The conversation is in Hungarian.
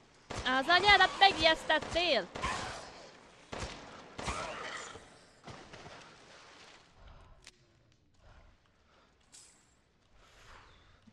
az anyádat megijesztettél?